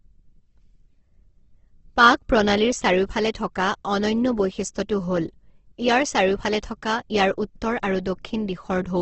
পাক প্ৰণালীৰ চাৰিওফালে থকা অনন্য বৈশিষ্ট্যটো হ'ল, ইয়াৰ চাৰিওফালে থকা ইয়াৰ উত্তৰ আৰু দক্ষিণ দিশৰ